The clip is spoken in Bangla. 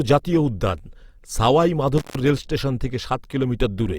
জাতীয় উদ্যান, সাওয়াই মাধোপুর রেল স্টেশন থেকে সাত কিলোমিটার দূরে।